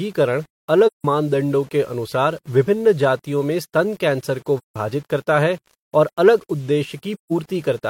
वर्गीकरण अलग मानदंडों के अनुसार विभिन्न जातियों में स्तन कैंसर को विभाजित करता है और अलग उद्देश्य की पूर्ति करता